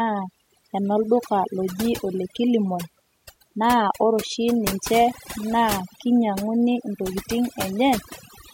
enolduka loji ole Killmall, naa ore oshi ninche na kinyang'uni intokiting' enye,